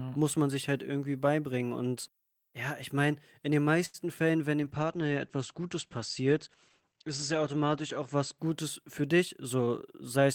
ja. muss man sich halt irgendwie beibringen. Und ja, ich meine, in den meisten Fällen, wenn dem Partner ja etwas Gutes passiert, ist es ja automatisch auch was Gutes für dich. So, sei es